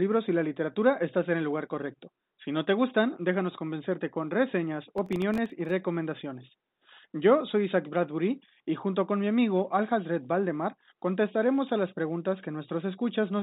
libros y la literatura, estás en el lugar correcto. Si no te gustan, déjanos convencerte con reseñas, opiniones y recomendaciones. Yo soy Isaac Bradbury y junto con mi amigo Alhazred Valdemar contestaremos a las preguntas que nuestros escuchas nos